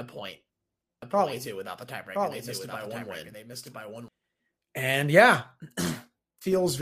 point, probably two without the tiebreaker. They missed it by one win. And yeah, feels